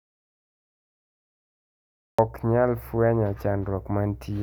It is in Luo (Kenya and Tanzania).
okanyal fwenyo chandruok mantie.